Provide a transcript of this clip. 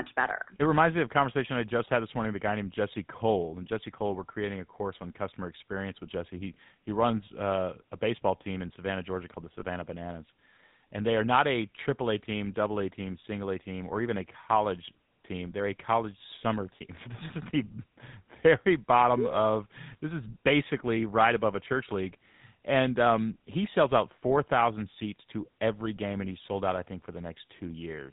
much better. It reminds me of a conversation I just had this morning with a guy named Jesse Cole and Jesse Cole we're creating a course on customer experience with Jesse. He he runs uh, a baseball team in Savannah, Georgia called the Savannah Bananas and they are not a AAA team, double A team, single A team, or even a college team. They're a college summer team. So this is the very bottom of this is basically right above a church league. And um, he sells out 4,000 seats to every game, and he's sold out, I think, for the next two years.